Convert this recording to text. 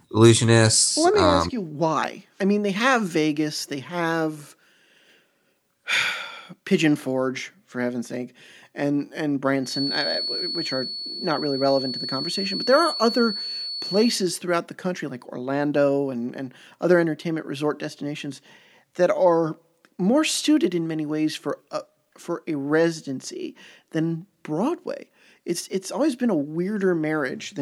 illusionists. Well, let me um, ask you why. I mean, they have Vegas, they have Pigeon Forge, for heaven's sake, and and Branson, uh, which are not really relevant to the conversation. But there are other places throughout the country, like Orlando and and other entertainment resort destinations, that are more suited in many ways for a, uh, for a residency than Broadway. It's it's always been a weirder marriage than